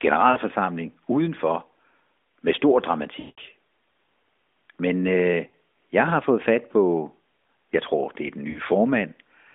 generalforsamling udenfor med stor dramatik. Men øh, jeg har fået fat på, jeg tror det er den nye formand